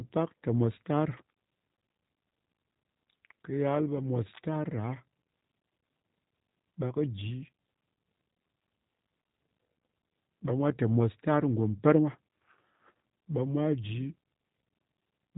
pak ta mostar kiyal ɓa mostar ɗa, ba kɨji, ɓa mostar go amper mwa. Ba mwa ji,